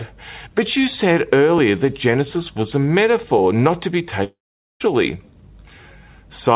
But you said earlier that Genesis was a metaphor, not to be taken literally.